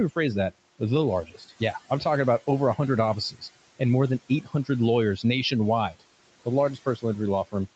rephrase that the largest. Yeah, I'm talking about over 100 offices and more than 800 lawyers nationwide. The largest personal injury law firm